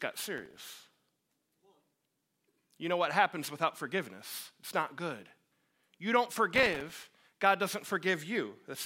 got serious. You know what happens without forgiveness? It's not good. You don't forgive, God doesn't forgive you. This